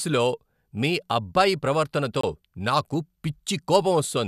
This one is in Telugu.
మీ అబ్బాయి ప్రవర్తనతో నాకు పిచ్చి కోపం వస్తోంది.